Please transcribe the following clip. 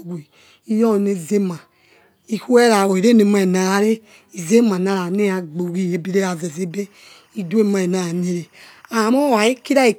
lagwe hiyona zema ikhuelawor ikheremalenalale ezemanila naya gba ughia ebilelaze zebeh iduamalenilanale or khehadakele